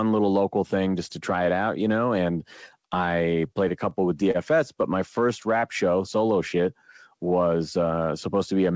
little local thing just to try it out, you know, and I played a couple with DFS, but my first rap show, solo shit, was uh, supposed to be a